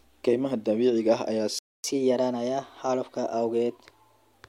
Kaymaha dabiiciga ah ayaa sii yaraanaya xaalufka awgeed.